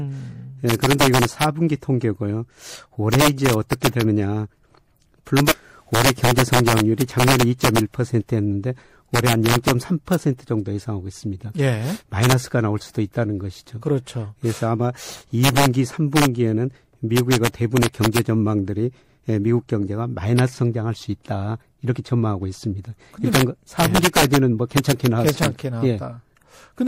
음. 예, 그런데 이거는 4분기 통계고요. 올해 이제 어떻게 되느냐. 블룸버그 올해 경제 성장률이 작년에 2.1%였는데 올해 한 0.3% 정도 예상하고 있습니다. 예. 마이너스가 나올 수도 있다는 것이죠. 그렇죠. 그래서 아마 2분기, 3분기에는 미국의 그 대부분의 경제 전망들이 예, 미국 경제가 마이너스 성장할 수 있다 이렇게 전망하고 있습니다. 일단 4분기까지는 그 예. 뭐 괜찮게 나왔습니다. 괜찮게 나왔다. 예. 근데